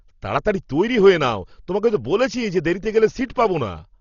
তাড়াতাড়ি তৈরি হয়ে নাও! তোমাকে তো বলেছি যে দেরিতে গেলে সীট পাবো না।